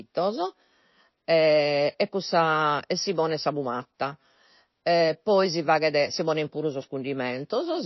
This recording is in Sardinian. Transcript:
e cun sa e si ponet sa pumatta, e poi si faghet, si ponen puru sos cundimentos, si